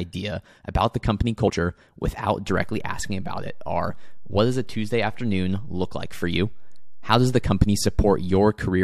idea about the company culture without directly asking about it are what does a Tuesday afternoon look like for you? How does the company support your career